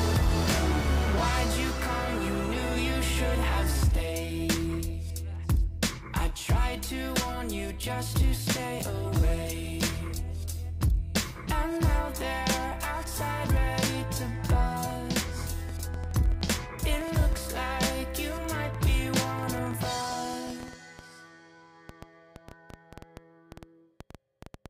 just to stay